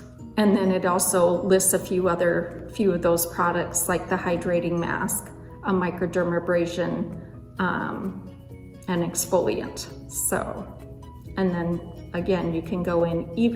and then it also lists a few other, few of those products like the hydrating mask, a microdermabrasion, um, an exfoliant. So, and then again, you can go in even